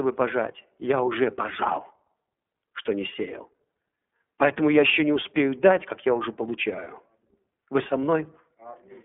пожать. Я уже пожал, что не сеял. Поэтому я еще не успею дать, как я уже получаю. Вы со мной?